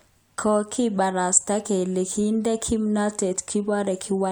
Kakibarasta kele kinde kipnotet ikobore kiwole.